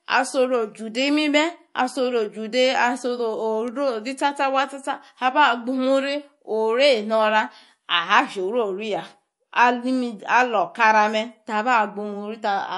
asoru ojude imime oriori tsa tsa wa tsa tsa abagbumuri, orey no̱ra aha- hiorori ya. Alo̱- okara me ta ba